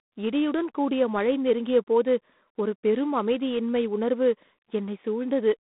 இடியுடன் கூடிய மழை நெருங்கியபோது ஒரு பெரும் அமைதியின்மை உணர்வு என்னைச் சூழ்ந்தது